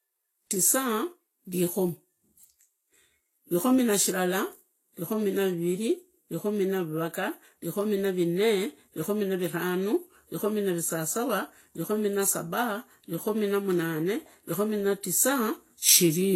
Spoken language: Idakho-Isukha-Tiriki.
tisa. Rikomi, rikomi na shilala, rikomi na viviri, rikomi na vivaga, rikomi na vinne, rikomi na viranu, rikoni na viavasava, rikomi na saba, rikomi namunane, rikomi na tisa, shirini.